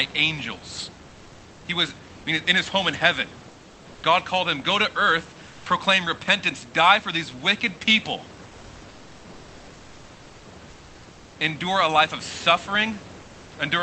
angels. He was I mean, in his home in heaven. God called him, Go to earth, proclaim repentance, die for these wicked people, endure a life of suffering, endure